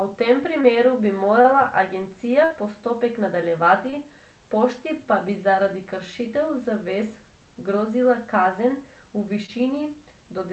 v tem primeru bi morala agencija postopek nadaljevati, pošti pa bi zaradi kršitev zavez grozila kazen v višini do